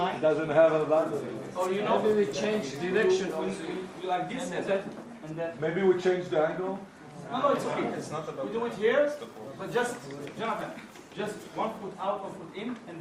line? It doesn't have a boundary. Or oh, you know, we change direction. You, like this and and then... Maybe we change the angle? No, no, it's okay. It's not about we do it here, but just, Jonathan, just one foot out, one foot in, and